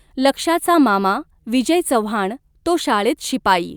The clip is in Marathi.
लक्ष्याचा मामा विजय चव्हाण तो शाळेत शिपाई.